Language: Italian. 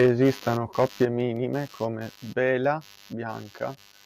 esistano coppie minime come бела "bianca"